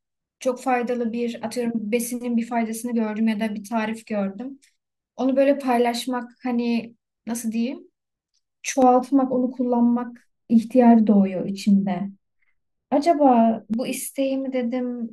Çok faydalı bir atıyorum besinin bir faydasını gördüm ya da bir tarif gördüm. Onu böyle paylaşmak hani nasıl diyeyim? çoğaltmak, onu kullanmak ihtiyacı doğuyor içimde. Acaba bu isteğimi dedim